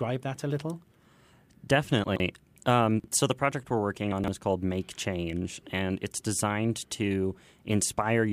that a little? Definitely. Um, so the project we're working on is called Make Change, and it's designed to inspire